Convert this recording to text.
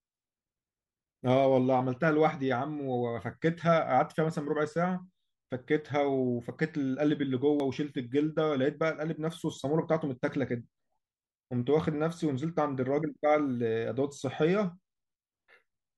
اه والله عملتها لوحدي يا عم وفكيتها قعدت فيها مثلا ربع ساعه فكيتها وفكيت القلب اللي جوه وشلت الجلده لقيت بقى القلب نفسه الصاموله بتاعته متاكله كده قمت واخد نفسي ونزلت عند الراجل بتاع الادوات الصحيه